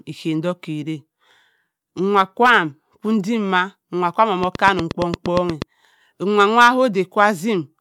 ehamma dok kka daa nwa kwaan vidimma nwa kwaam onno kannum kpongkong-a nwa-wa ko da va a+zom